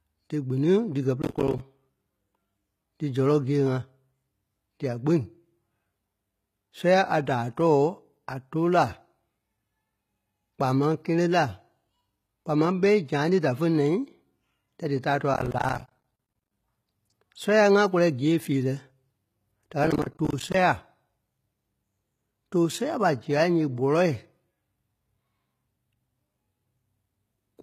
dígbiniŋ, dí gɛ́ pere kɔ́lɔŋ. Dí zɔ́lɔ gîe ŋá dia kpîŋ. Sɔ́ya a daa tɔ̂ɔ a tóu-laa kpaa máŋ kéle-laa, kpaa máŋ ɓɛ́i zãai ti da fé naai, da dítaa tɔ̂ɔ a láa. Sɔ́ya ŋaa kɔlɛɛi gêi feerɛ. Da kɛ̀ da ma too-sɔya. Too-sɔya ɓa sɔya nyii gbɔlɔɔi,